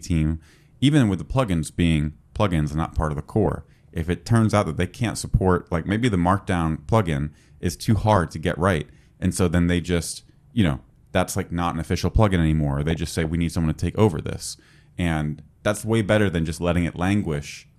team even with the plugins being plugins and not part of the core if it turns out that they can't support like maybe the markdown plugin is too hard to get right and so then they just you know that's like not an official plugin anymore they just say we need someone to take over this and that's way better than just letting it languish